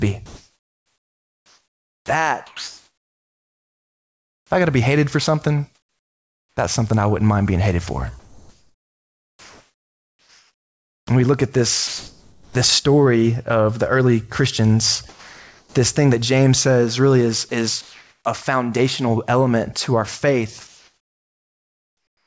be. That, if I got to be hated for something, that's something I wouldn't mind being hated for. And we look at this this story of the early Christians, this thing that James says really is, is a foundational element to our faith.